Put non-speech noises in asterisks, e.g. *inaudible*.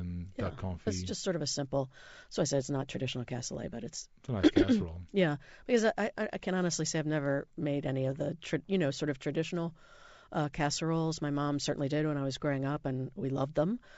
and yeah, duck confit. It's just sort of a simple. So I said it's not traditional cassoulet, but it's, it's a nice casserole. *clears throat* Yeah, because I, I can honestly say I've never made any of the tra- you know sort of traditional uh, casseroles. My mom certainly did when I was growing up, and we loved them.